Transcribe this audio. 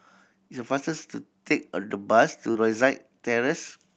it's fastest to take a the bus to Rosyth Terrace